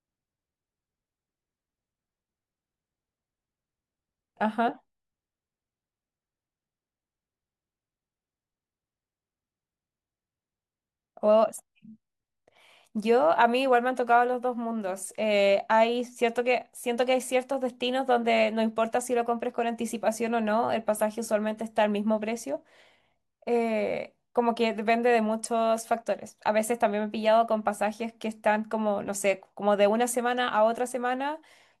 Ajá. O Yo, a mí igual me han tocado los dos mundos. Eh, hay cierto que, siento que hay ciertos destinos donde no importa si lo compres con anticipación o no, el pasaje usualmente está al mismo precio. Eh, como que depende de muchos factores. A veces también me he pillado con pasajes que están como, no sé, como de una semana a otra semana,